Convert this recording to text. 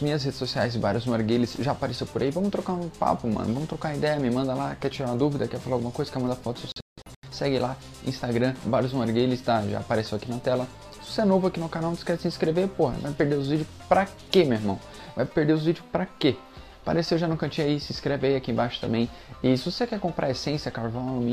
Minhas redes sociais, vários Marguilhas, já apareceu por aí. Vamos trocar um papo, mano. Vamos trocar ideia. Me manda lá. Quer tirar uma dúvida? Quer falar alguma coisa? Quer mandar foto do seu setup? Segue lá. Instagram, vários Marguilhas. tá? Já apareceu aqui na tela. Se você é novo aqui no canal, não esquece de se inscrever, porra. Vai perder os vídeos pra quê, meu irmão? Vai perder os vídeos pra quê? Apareceu já no cantinho aí, se inscreve aí aqui embaixo também. E se você quer comprar essência, carvão, alumínio,